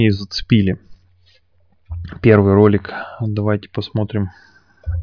зацепили. Первый ролик, давайте посмотрим.